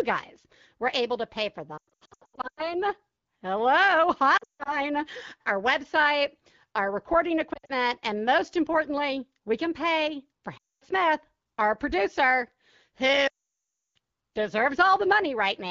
guys. We're able to pay for the hotline. Hello, hotline. Our website, our recording equipment, and most importantly, we can pay for Smith, our producer, who deserves all the money right